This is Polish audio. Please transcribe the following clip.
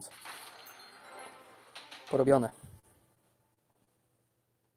Porobione.